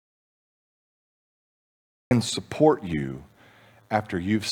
and support you after you've